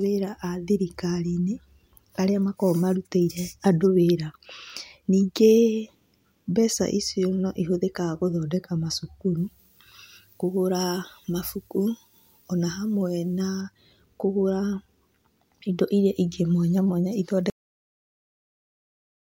wĩra a thirikari-inĩ arĩa makoragwo marutĩire andũ wĩra. Ningĩ mbeca icio no ihũthĩkaga gũthondeka macukuru, kũgũra mabuku ona hamwe na kũgũra indo ingĩ mwanya mwanya ithondekagĩrwo,